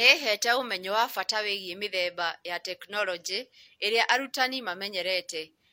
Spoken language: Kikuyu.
ĩheete ũmenyo wa bata wĩgiĩ mĩthemba ya tekinoronjĩ ĩrĩa arutani mamenyerete,